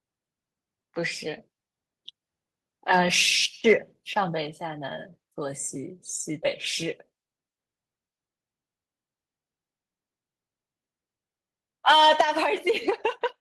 不是，呃，是上北下南，左西西北是啊，大盘鸡，对，